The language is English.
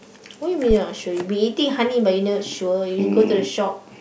what you mean you not sure you have been eating honey but you not sure you should go to the shop